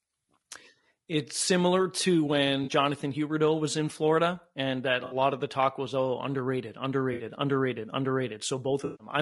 It's similar to when Jonathan Huberdeau was in Florida, and that a lot of the talk was, oh, underrated, underrated, underrated, underrated. So both I'm